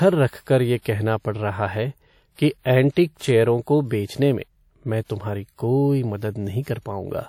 रखकर यह कहना पड़ रहा है कि एंटीक चेयरों को बेचने में मैं तुम्हारी कोई मदद नहीं कर पाऊंगा।